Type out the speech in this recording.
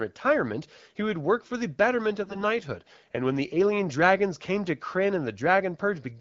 retirement, he would work for the betterment of the knighthood, and when the alien dragons came to Krynn and the Dragon Purge